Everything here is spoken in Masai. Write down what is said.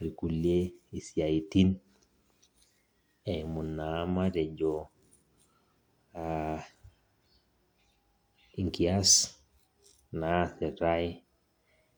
irkulie isiaitin, eimu naa matejo inkias naasitai